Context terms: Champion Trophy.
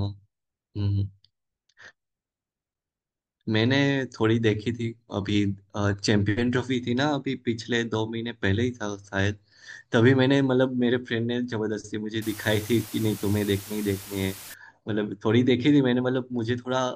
हाँ हम्म हम्म। मैंने थोड़ी देखी थी अभी चैंपियन ट्रॉफी थी ना अभी पिछले दो महीने पहले ही था शायद तभी मैंने मतलब मेरे फ्रेंड ने जबरदस्ती मुझे दिखाई थी कि नहीं तुम्हें देखनी ही देखनी है मतलब थोड़ी देखी थी मैंने मतलब मुझे थोड़ा